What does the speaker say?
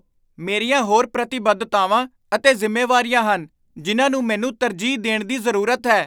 ਮੇਰੀਆਂ ਹੋਰ ਪ੍ਰਤੀਬੱਧਤਾਵਾਂ ਅਤੇ ਜ਼ਿੰਮੇਵਾਰੀਆਂ ਹਨ ਜਿਨ੍ਹਾਂ ਨੂੰ ਮੈਨੂੰ ਤਰਜੀਹ ਦੇਣ ਦੀ ਜ਼ਰੂਰਤ ਹੈ।